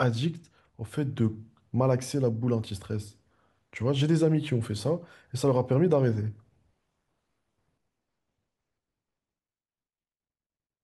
addict au fait de malaxer la boule anti-stress. Tu vois, j'ai des amis qui ont fait ça et ça leur a permis d'arrêter.